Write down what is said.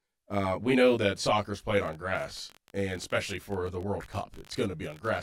uh, we know that soccer's played on grass, and especially for the World Cup, it's going to be on grass.